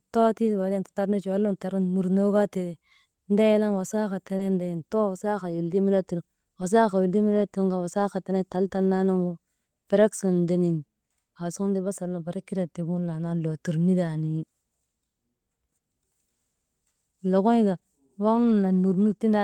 too tiŋ baaden tatarnu chuwalnun nurnoo kaa tindi, deelan wasaahaa tenen ndenin, too wasaahaa lolii melee tindi, wasaa haa lolii melee tingu kaa wasaahaa taltal naa tiŋgu ferek sun ndenin aasuŋun basalnu barik kirak tiigin laanaanu loo turnitaani. Lokoyka waŋ nun nak nurnik